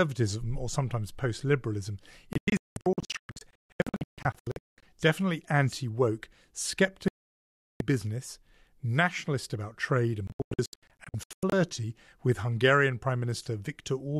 conservatism or sometimes post liberalism, it is, in broad strokes, heavily Catholic, definitely anti woke, skeptical business, nationalist about trade and borders, and flirty with Hungarian Prime Minister Viktor